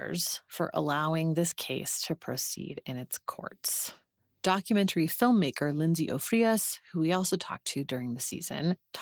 for allowing this case to proceed in its courts. Documentary filmmaker Lindsay Ofrias, who we also talked to during the season,